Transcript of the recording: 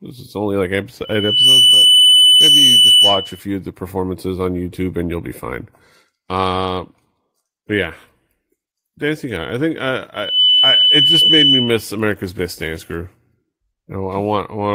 It's only like eight episodes, but maybe you just watch a few of the performances on YouTube and you'll be fine. Uh, but yeah, Dancing High. I think I, I, I it just made me miss America's Best Dance Crew. You know, I want I want,